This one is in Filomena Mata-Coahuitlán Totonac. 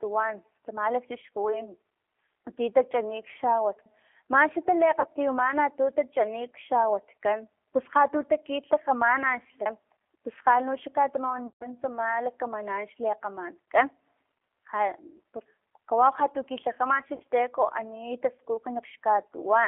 katuwan tsama lakchixkuwin tin tachanik xawatkan mani xa talekgatiyumana tu tachani kxawatkan pus jatu takitlajamana xlakan pusjala xa katamawanikan tsama lakamanan xlekgamanankan ja porque kawau jatu kitlajama xa xteko ani taskuj nakx katuwan,